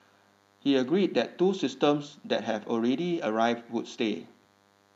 he agreed that two systems that have already arrived would stay